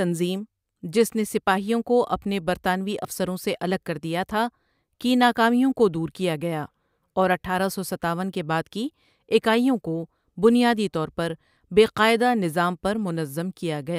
تنظیم، جس نے سپاہیوں کو اپنے برطانوی افسروں سے الگ کر دیا تھا، کی ناکامیوں کو دور کیا گیا، اور اٹھارہ سوستاون کے بعد کی اکائیوں کو بنیادی طور پر 'بے قاعدہ' نظام پر منظم کیا گیا۔